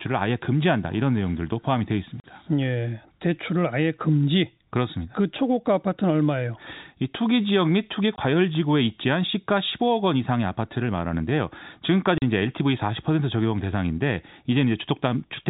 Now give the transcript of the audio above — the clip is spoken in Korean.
아예 금지한다 이런 내용들도 포함이 되어 있습니다. 예. 대출을 아예 금지. 그렇습니다. 그 초고가 아파트는 얼마예요? 이 투기 지역 및 투기 과열 지구에 입지한 시가 15억 원 이상의 아파트를 말하는데요. 지금까지 이제 LTV 40% 적용 대상인데 이제 이제